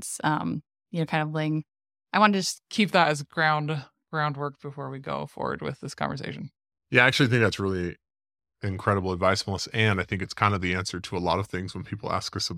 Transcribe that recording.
Um, you know, kind of laying. I wanted to just keep that as ground groundwork before we go forward with this conversation. Yeah, I actually think that's really incredible advice, Melissa. And I think it's kind of the answer to a lot of things when people ask us